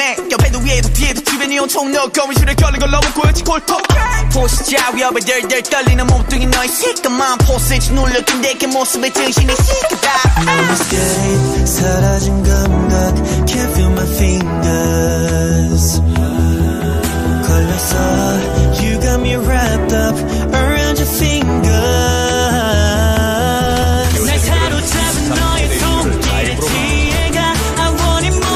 매 옆에도 위에도 뒤에도 주변이 온통 너 거미줄에 걸린 걸 너무 꼬여지 골톱 보시자 위협에 덜덜 떨리는 몸뚱이 너의 시끄만 포스지 눌려둔 내게 모습에 정신이 시끄다 I'm s c a r e 사라진 감각 Can't feel my